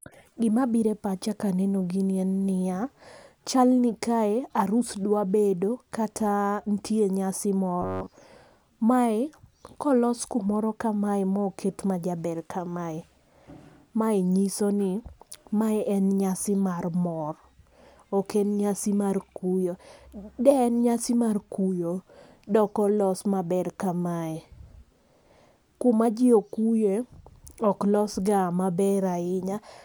Gima biro epacha ka aneno gini en nia chalni kae arus dwa bedo kata nitie nyasi moro. Mae kolos kumoro kamae moket majaber kamae, mae nyisoni mae en nyasi mar mor ok en nyasi mar kuyo.De en nyasi mar kuyo de ok olosi maber kamae. Kuma ji okuye ok losga maber ahinya